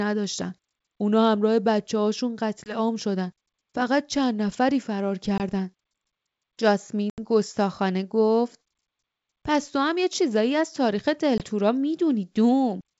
نداشتن. اونا همراه بچه هاشون قتل عام شدن. فقط چند نفری فرار کردن. جاسمین گستاخانه گفت پس تو هم یه چیزایی از تاریخ دلتورا میدونی دوم.